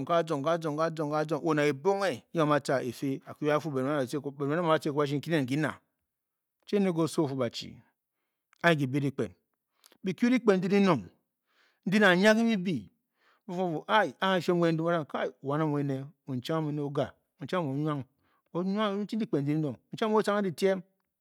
ga. azong, ga azong ga azong wo nang ebonghe nyi wo a a muu a-tca e fě a. Kyu anyi a-fuu ben ba muu ba tca ekwubashi, nki nen nki na, chi èné nke oso o-fuu ba a. Chi, anyi di bi dyikpen, bi kyu dyikpen ndi di nang ndi nang. nyi ke bi bii ba fuu ba fuu. n-shuon ke-ndun ba nang wan amu ene, onyicheng amu ene o-ga a onyicheng mu o nwang mu-o nwang, o-tii dyidiem